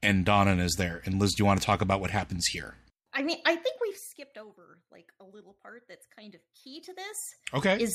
and Donan is there. And Liz, do you want to talk about what happens here? I mean, I think we've skipped over like a little part that's kind of key to this. Okay. Is